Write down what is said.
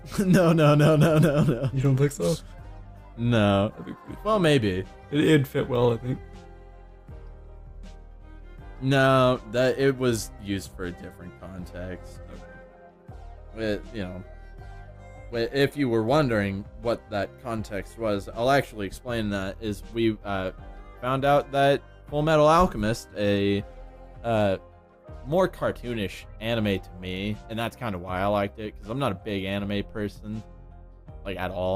no, no, no, no, no, no. You don't think so? No. Well, maybe it, it'd fit well, I think. No, that it was used for a different context. Okay. It, you know, if you were wondering what that context was, I'll actually explain that. Is we uh, found out that Full Metal Alchemist, a uh, more cartoonish anime to me, and that's kind of why I liked it because I'm not a big anime person, like at all.